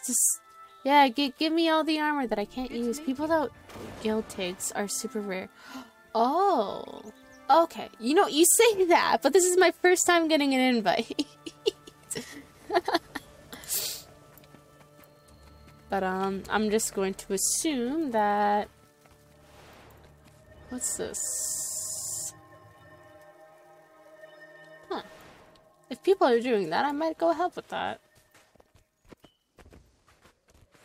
just yeah, give, give me all the armor that I can't use. People that guild takes are super rare. Oh, okay. You know, you say that, but this is my first time getting an invite. but um, I'm just going to assume that... What's this? Huh. If people are doing that, I might go help with that.